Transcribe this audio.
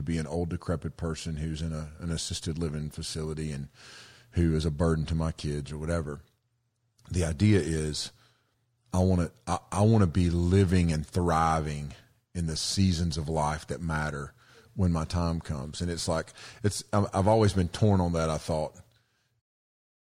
be an old decrepit person who's in a, an assisted living facility and who is a burden to my kids or whatever. The idea is I want to I, I want to be living and thriving in the seasons of life that matter when my time comes. And it's like it's I've always been torn on that I thought. And and and